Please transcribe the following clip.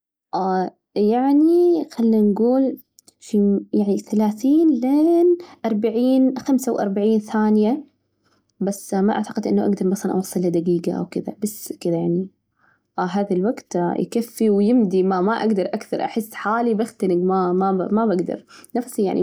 يعني خلينا نجول شي يعني ثلاثين لين أربعين خمسة وأربعين ثانية بس ما أعتقد إنه أجدر مثلاً أوصل لدجيجة أو كذا، بس كذا يعني أه هذا الوقت يكفي ويمدي، ما ما أقدر أكثر، أحس حالي بختنق، ما ما بجدر نفسي يعني